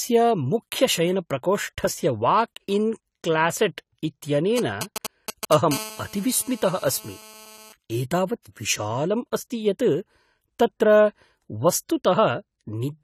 मुख्यशयनप्रकोष्ठस्य walk in closet इत्यनेन अहम् अतिविस्मितः अस्मि, एतावत् विशालम् अस्ति यत् तत्र वस्तुतः